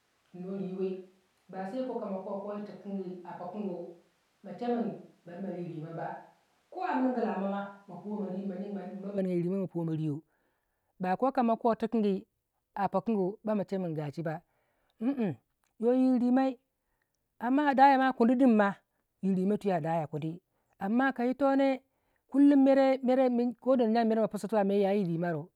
manuguwai yir rimai ba wai woyi tingyi apingu bawai ma chemin bari ma ri rima ba ko amirgu lamo ma ma puwei ma jyiga ir no ba nigya yir rimai ma riya ba kokama ko tikingi a pikan gu sai ma chemin gashi ba mm mm yo yir rimai amma adaya ma kundin ma yir rimai twii adaya kundi amma kayitone kullum mere mmapoisu mer ya yir rima ru